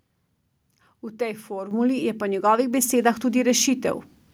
V tej formuli je po njegovih besedah tudi rešitev.